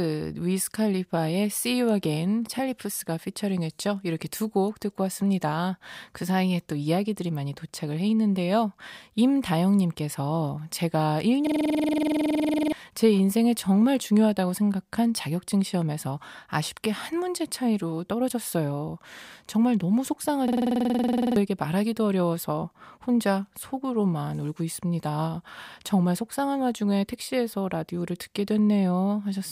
끝, 그 위스칼리파의 See You Again, 찰리 푸스가 피처링했죠. 이렇게 두 곡 듣고 왔습니다. 그 사이에 또 이야기들이 많이 도착을 해 있는데요. 임다영님께서 제가 1년 제 인생에 정말 중요하다고 생각한 자격증 시험에서 아쉽게 한 문제 차이로 떨어졌어요. 정말 너무 속상하지만 누구에게 말하기도 어려워서 혼자 속으로만 울고 있습니다. 정말 속상한 와중에 택시에서 라디오를 듣게 됐네요.